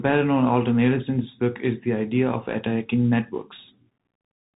better-known alternatives in this book is the idea of attacking networks.